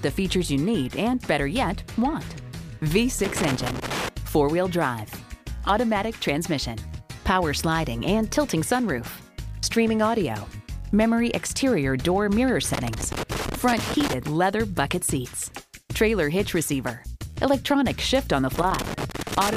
the features you need and, better yet, want. V6 engine, four-wheel drive, automatic transmission, power sliding and tilting sunroof, streaming audio, memory exterior door mirror settings, front heated leather bucket seats, trailer hitch receiver, electronic shift on the fly, auto